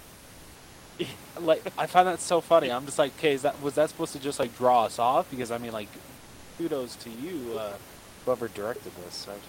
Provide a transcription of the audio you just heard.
like I find that so funny. I'm just like, okay, is that was that supposed to just like draw us off? Because I mean, like, kudos to you, uh, whoever directed this. I actually